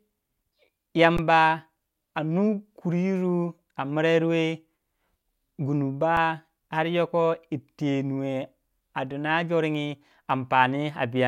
yamba a nu kuryiru a mra yirwe gundu ba har yoko yi tenwe a dina joringyi ampani a